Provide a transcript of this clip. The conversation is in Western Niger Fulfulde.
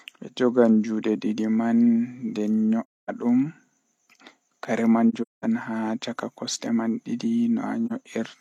man don wela mi masin